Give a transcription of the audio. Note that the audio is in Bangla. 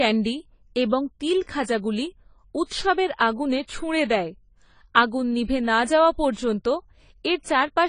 ক্যান্ডি এবং তিলখাজাগুলি উৎসবের আগুনে ছুঁড়ে দেয়, আগুন নিভে না যাওয়া পর্যন্ত এর চারপাশে